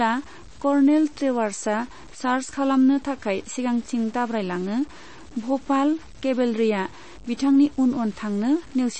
kernel ट्रेवार्सआ charge खालामनो थाखाय सिगांथिं दाब्रायलाङो, भ'पाल केभेलरिआ बिथांनि उन उन थांनो